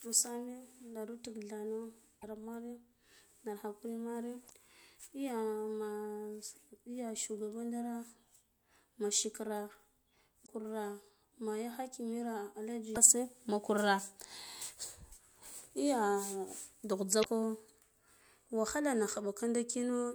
usame ndaru tik thena zara mare dar hakuri mere eh ya ya shugaban dara ma shikara kura ma ya hakiraira alhaji abbase ma kurah eh ya dugh ko wakhana khun kinda kino